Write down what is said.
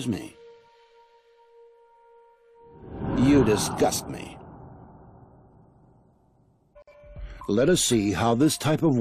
me. You disgust me. Let us see how this type of